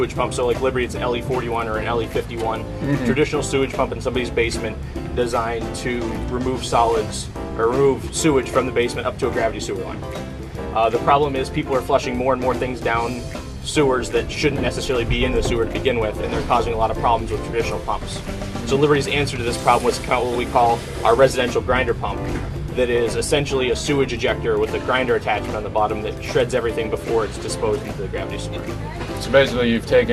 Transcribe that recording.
sewage pump. So like Liberty, it's an LE41 or an LE51, mm -hmm. traditional sewage pump in somebody's basement designed to remove solids or remove sewage from the basement up to a gravity sewer line. Uh, the problem is people are flushing more and more things down sewers that shouldn't necessarily be in the sewer to begin with, and they're causing a lot of problems with traditional pumps. So Liberty's answer to this problem was to come out what we call our residential grinder pump, that is essentially a sewage ejector with a grinder attachment on the bottom that shreds everything before it's disposed into the gravity sewer. So basically you've taken